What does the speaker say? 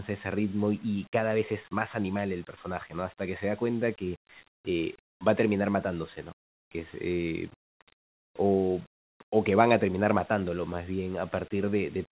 ese ritmo y, cada vez es más animal el personaje, ¿no? Hasta que se da cuenta que eh, va a terminar matándose, ¿no? Eh, o, que van a terminar matándolo más bien a partir de, de